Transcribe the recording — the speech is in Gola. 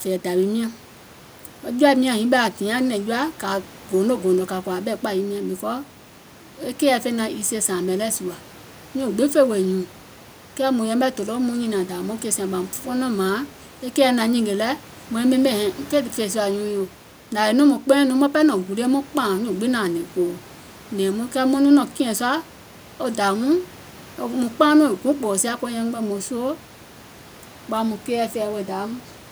aŋ jɔ̀ȧim nyȧŋ hiŋ ɓɛɛ ȧŋ hiȧŋ nɛ̀ŋ jɔa, kȧ goono gòònò kȧ kòȧ ɓɛ̀ kpàyiim nyȧŋ because e keìɛ fè naȧŋ easy sȧȧmè lɛɛ̀ sùȧ, nyùùŋ gbiŋ fè wèè nyùùŋ, kɛɛ mùŋ yɛmɛ̀ tòloò muŋ nyìnìȧŋ dȧwi mɔɔ̀ŋ keì sìȧŋ ɓɔ̀ mùŋ fɔɔnɔ̀ŋ mȧȧŋ keìɛ naŋ nyìngè lɛ maiŋ ɓemɛ̀ hɛ̀ŋ miŋ fè fè sùȧ nyùùŋ yò, nȧwèè nɔŋ mùŋ kpɛɛ̀ŋ nɔŋ maŋ ɓɛɛ nɔ̀ŋ gulie muŋ kpȧȧŋ nyùùŋ gbiŋ naȧŋ hnè nɛ̀ɛ̀ŋ muìŋ, kɛɛ maŋ nɔŋ nɔ̀ŋ kìɛ̀ŋ sùȧ dàwi mɔɔ̀ŋ, mùŋ kpaa nɔŋ è guùŋ kpò wò sia ko yɛmgbɛ̀ moo, soo ɓà mùŋ kɛ̀ɛ̀ fɛ̀ɛ̀ wèè dȧwium